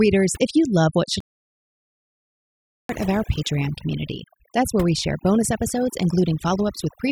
Readers, if you love What Should part of our Patreon community. That's where we share bonus episodes, including follow ups with